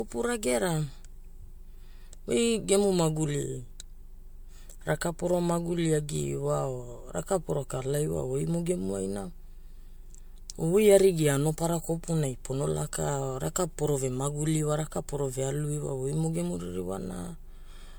kopura gera. Oi gemu maguli raka poro maguli agi iwa o raka poro kala iwa wa oimo gemu ai na oi arigi anopara kopunai pono laka o raka poro ve maguli iwa, raka porove alu iwa wa oimo gemu ririwa. Na